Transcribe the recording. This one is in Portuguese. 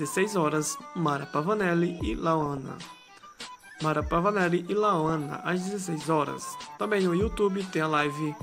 16 horas Mara Pavanelli e Laona. Mara Pavanelli e Laona às 16 horas. Também no YouTube tem a live